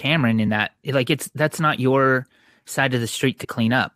Cameron in that, like it's that's not your side of the street to clean up.